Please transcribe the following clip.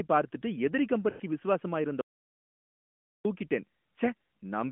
பார்த்துட்டு எதிரி கம்பெனிக்கு விசுவாசமா இருந்த தூக்கிட்டேன், ச்சே!